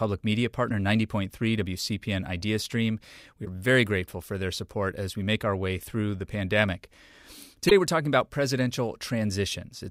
public media partner, 90.3 WCPN IdeaStream. We are very grateful for their support as we make our way through the pandemic. Today, we're talking about presidential transitions. It's